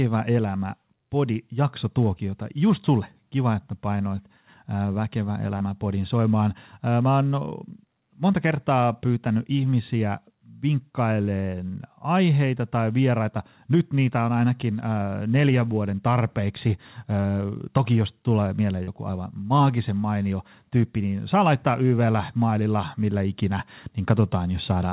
elämä podi jaksotuokiota just sulle. Kiva, että painoit Väkevä elämä podin soimaan. Mä oon monta kertaa pyytänyt ihmisiä vinkkaileen aiheita tai vieraita. Nyt niitä on ainakin äh, neljän vuoden tarpeeksi. Äh, toki jos tulee mieleen joku aivan maagisen mainio tyyppi, niin saa laittaa YVllä, maililla, millä ikinä, niin katsotaan, jos saadaan